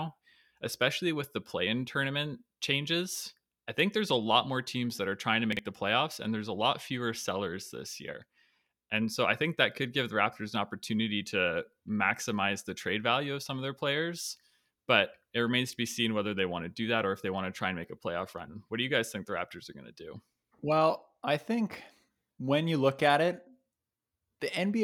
especially with the play in tournament changes, I think there's a lot more teams that are trying to make the playoffs, and there's a lot fewer sellers this year. And so I think that could give the Raptors an opportunity to maximize the trade value of some of their players. But it remains to be seen whether they want to do that or if they want to try and make a playoff run. What do you guys think the Raptors are going to do? Well, I think when you look at it, the NBA